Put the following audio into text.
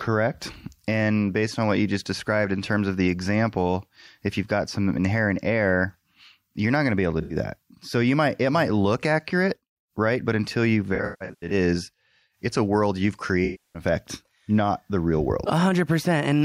Correct. And based on what you just described in terms of the example, if you've got some inherent error, you're not going to be able to that. So you might it might look accurate, right? But until you verify that it is, it's a world you've created effect not the real world. A hundred percent. And